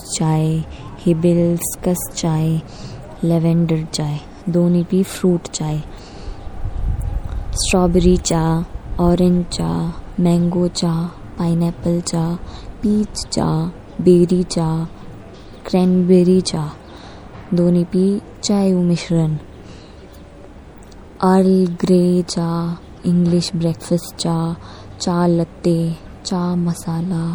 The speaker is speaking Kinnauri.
चाय, हिबिस्कस चाय, लैवेंडर चाय। फ्रूट चाय, स्ट्रॉबेरी चा, ऑरेंज चा, मैंगो चा, पाइनएप्पल चा। पीच चा, बेरी चा, क्रैनबेरी चा। चाय ऊ मिश्रण, अर्लग्रे चा, इंग्लिश ब्रेकफास्ट चा, चा लत्ते। चाय मसाला,